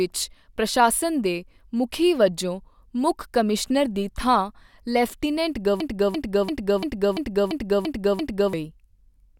ਵਿੱਚ ਪ੍ਰਸ਼ਾਸਨ ਦੇ ਮੁਖੀ ਵਜੋਂ ਮੁੱਖ ਕਮਿਸ਼ਨਰ ਦੀ ਥਾਂ ਲੈਫਟੀਨੈਂਟ ਗਵਰਨਰ ਗਈ।